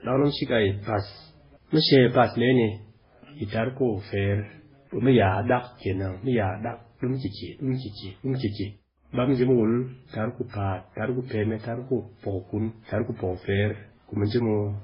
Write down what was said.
mu shiga yi pas, mu she pas dee ni yi tar ku fer, ɓe mu ya a dak kenan mu ya dak ɗi mu ki ki ɗi mu ki ki, ɗi mu ki ki, mu baa mu ji wul tar ku paat, tar ku peme, tar ku poko fer, tar ku poko fer, ku mu ji